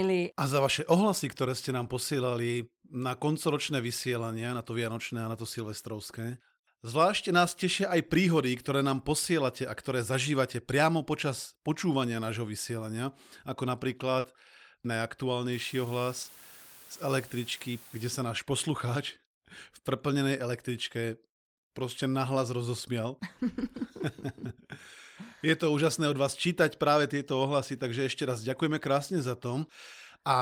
e-maily. A za vaše ohlasy, ktoré ste nám posielali na koncoročné vysielania, na to vianočné a na to silvestrovské. Zvlášť nás tešia aj príhody, ktoré nám posielate a ktoré zažívate priamo počas počúvania nášho vysielania, ako napríklad najaktuálnejší ohlas z električky, kde sa náš poslucháč v preplnenej električke proste nahlas rozosmial. je to úžasné od vás čítať práve tieto ohlasy, takže ešte raz ďakujeme krásne za tom. A